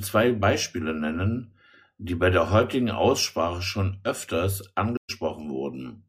zwei Beispiele nennen, die bei der heutigen Aussprache schon öfters angesprochen wurden.